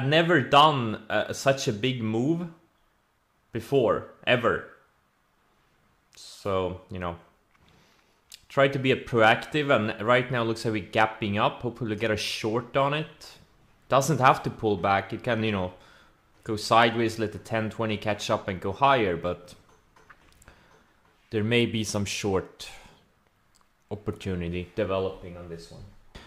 never done uh, such a big move before ever. So, you know, try to be proactive and right now looks like we're gapping up. Hopefully we'll get a short on it doesn't have to pull back. It can, you know, go sideways, let the 10 20 catch up and go higher, but there may be some short opportunity developing on this one.